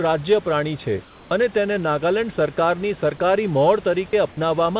રાજ્ય પ્રાણી છે અને તેને નાગાલેન્ડ સરકારની સરકારી મહોર તરીકે અપનાવવામાં